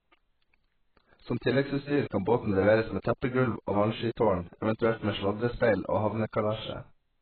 Som tilleggsutstyr kan båten leveres med teppegulv og vannskitårn, eventuelt med sladrespeil og havnekalesje.